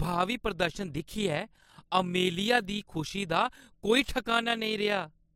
प्रभावी प्रदर्शन दिक्खियै अमेलिया दी खुशी दा कोई ठकाना नेईं रेहा।